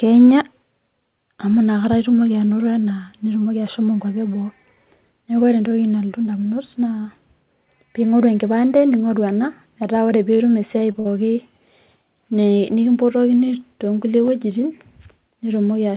Kenya, amu ina itumoki anoto ena nitumoki ashomo nkuapi eboo. Naa ore entoki nalotu ndamunot naa peyie ingoru enkipande ningorru ena paa tenelo nitum esiai pooki nikimpotokini too nkulie wuejitin nitumoki